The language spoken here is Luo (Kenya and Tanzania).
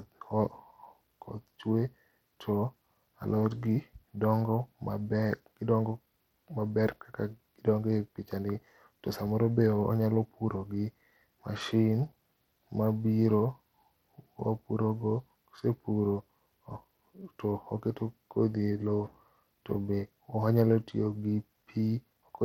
koth chue to alod gi dongo maber, godngo maber kaka gidongo e pichani, to samoro be wanyalo puro gi machine mabiro wapuro go kawasepuro to wakeo kodhi e lo, to wanyalo tiyo gi pi ok